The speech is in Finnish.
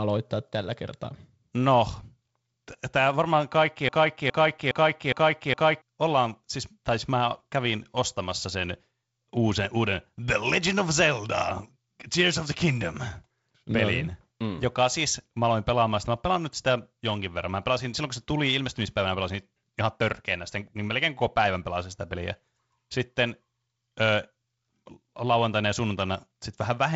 aloittaa tällä kertaa. No, tämä varmaan kaikkien ollaan, siis, tai siis mä kävin ostamassa sen uusen, uuden The Legend of Zelda, Tears of the Kingdom no pelin. No mm. joka siis, mä aloin pelaamaan sitä, mä pelaan nyt sitä jonkin verran. Mä pelasin, silloin kun se tuli ilmestymispäivänä, pelasin ihan törkeänä, sitten, niin melkein koko päivän pelasin sitä peliä. Sitten ö, lauantaina ja sunnuntaina sitten vähän